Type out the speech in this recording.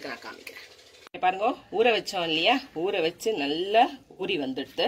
உங்களுக்கு நான் காமிக்கிறேன் பாருங்க ஊற வச்சோம் இல்லையா ஊற வச்சு நல்லா ஊறி வந்துடுத்து